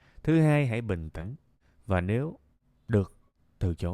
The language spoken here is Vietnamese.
thứ hai hãy bình tĩnh và nếu được từ chối